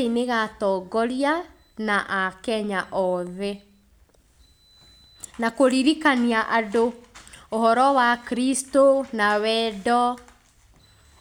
ka atongoria na akenya othe. Nakũririkania andũ ũhoro wa Kristũ na wendo